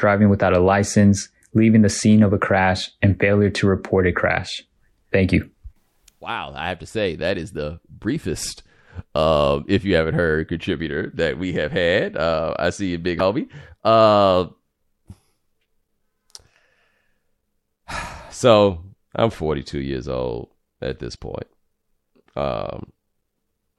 driving without a license, leaving the scene of a crash, and failure to report a crash. Thank you. Wow, I have to say, that is the briefest, uh, if you haven't heard, contributor that we have had. Uh, I see you, big homie. Uh, so I'm 42 years old at this point um,